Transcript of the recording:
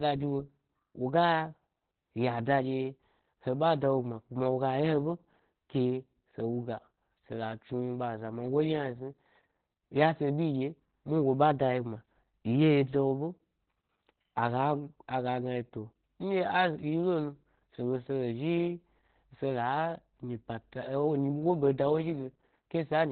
da de woe woga yadda ɗye he ba a dawo gbma kuna hega ye wo ɓe kese wuga sela chni ɓa aza mango ɗye hna zni ya se ɓbyi dye mu hni wo ba a dayi gbma yi ye yi dawo ɓe aga-aga gna ɗyetu, nɗye a-zi-yilo nu selo se lo zhi-sela-nyipata, e nyi go ɓeda wo zhige ke sa nyi